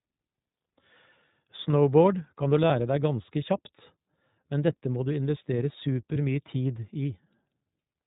Snowboard kan du lære deg ganske kjapt, men dette må du investere supermye tid i.